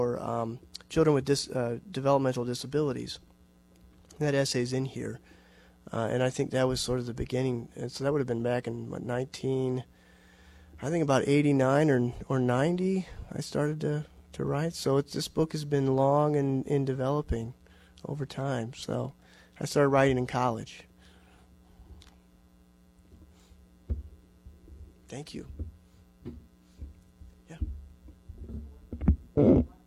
um, children with dis- uh, developmental disabilities. That that essay's in here, uh, and I think that was sort of the beginning. And so that would have been back in what 19, I think about 89 or or 90. I started to to write. So this book has been long and in, in developing over time. So I started writing in college. Thank you. Yeah.